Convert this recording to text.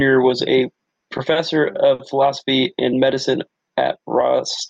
was professor of philosophy and medicine at Rostock.